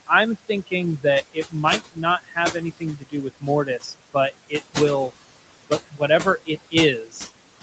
i'm thinking that it might not have anything to do with mortis but it will but whatever it is